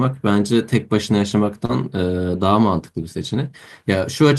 bence tek başına yaşamaktan eee, daha mantıklı bir seçenek. Ya şu